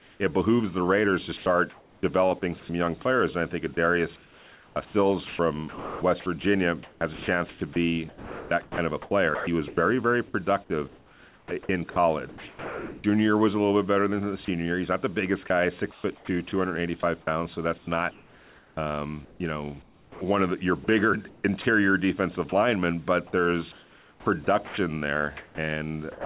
it behooves the Raiders to start developing some young players. And I think Darius uh, Stills from uh, West Virginia has a chance to be uh, that kind of a player. He was very, very productive uh, in college. Uh, junior was a little bit better than the senior year. He's not the biggest guy, six foot two, 285 pounds. So that's not um, you know, one of the, your bigger interior defensive linemen, but there's production there and uh,